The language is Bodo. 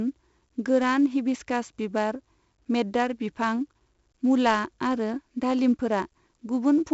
गोरान हिबिस्कास बिबार, मेद्दार बिफां, मुला, आरो दालिमफोरा गुबुन